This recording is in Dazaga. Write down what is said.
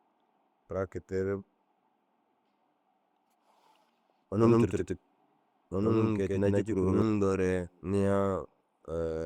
furaa kôi te ru ônum tûrtug. Ônum kôi tinda jikuu ru « ônum » yindoore niya